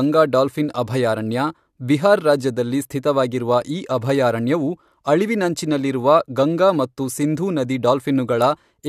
Ganga dolphin ಅಭಯಾರಣ್ಯ, ಬಿಹಾರ್ ರಾಜ್ಯದಲ್ಲಿ ಸ್ಥಿತವಾಗಿರುವ ಈ ಅಭಯಾರಣ್ಯವು ಅಳಿವಿನಂಚಿನಲ್ಲಿರುವ ಗಂಗಾ ಮತ್ತು ಸಿಂಧೂ ನದಿ ಡಾಲ್ಫಿನ್ನುಗಳ